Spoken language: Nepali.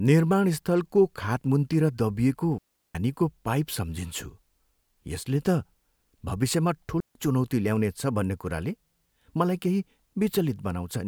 निर्माण स्थलको खातमुन्तिर दबिएको पानीको पाइप सम्झिन्छु यसले त भविष्यमा ठुलै चुनौति ल्याउनेछ भन्ने कुराले मलाई केही विचलित बनाउँछ